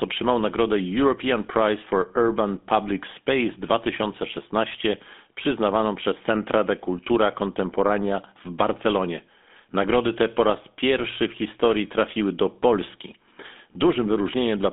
otrzymał nagrodę European Prize for Urban Public Space 2016 przyznawaną przez Centra de Cultura Contemporania w Barcelonie. Nagrody te po raz pierwszy w historii trafiły do Polski – Dużym wyróżnieniem dla